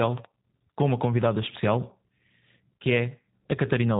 especial com uma convidada especial que é a Catarina